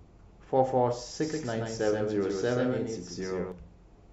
four four six nine seven Zero seven eight six Zero